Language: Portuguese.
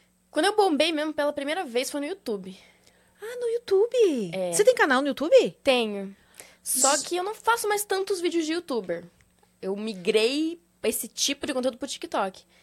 Quando eu bombei mesmo pela primeira vez foi no YouTube. Ah, no YouTube? É. Você tem canal no YouTube? Tenho. Só que eu não faço mais tantos vídeos de youtuber. Eu migrei esse tipo de conteúdo pro TikTok.